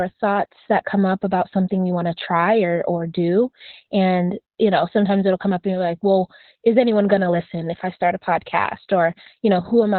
thoughts that come up about something we want to try or, or do. And, you know, sometimes it'll come up and be like, well, is anyone going to listen if I start a podcast? Or, you know, who am